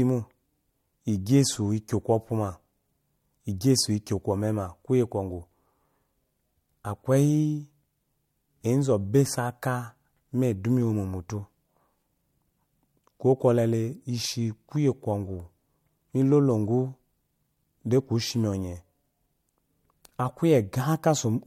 mo igyesu ikokwɔpuma igyieju ikokwɔmema kuye kwɔgu akeyi ezu ɔbwɔesu aka yi eduma iwomo mutu kuwo kwɔlele ishi kuye kwɔgy miyesegu de kushimi ɔnye aku ye ga